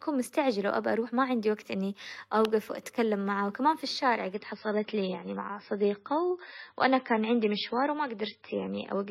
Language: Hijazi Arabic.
أكون مستعجلة وأبى أروح وما عندي وقت إني أوقف وأتكلم معاه، وكمان في الشارع قد حصلت لي يعني مع صديقة وأنا كان عندي مشوار وما قدرت يعني أوقف